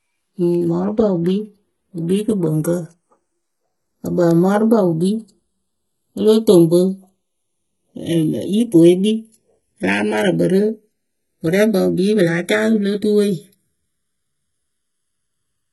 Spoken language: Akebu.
Ǝŋ mɔɔrʊkpǝ wɨ kpii wɨ kpii kɨkpɨŋkǝ ǝkpǝǝmɔɔrʊkpǝ wɨ kpii o lóo toŋ kpǝ iboe kpii a láa marɨ kpɨ rɨ wɨrɛɛkpǝ wɨ kpii pɨ láa caa wɨ lo tuwe.